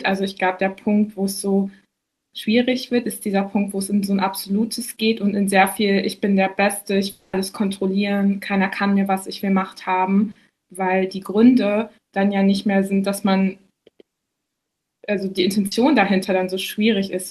Also ich glaube, der Punkt, wo es so schwierig wird, ist dieser Punkt, wo es in so ein absolutes geht und in sehr viel, ich bin der Beste, ich alles kontrollieren, keiner kann mir was, ich will Macht haben, weil die Gründe dann ja nicht mehr sind, dass man, also die Intention dahinter dann so schwierig ist,